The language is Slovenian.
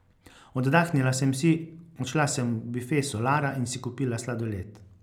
Oddahnila sem si, odšla sem v bife Solara in si kupila sladoled.